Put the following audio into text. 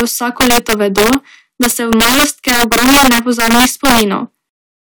vsako leto vedo, da se v maju stke ogromno nepozabnih spominov.